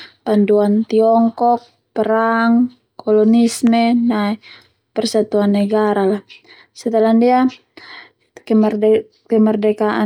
Tiongkok perang kolonialisme ma persatuan negara setelah ndia kemerdekaan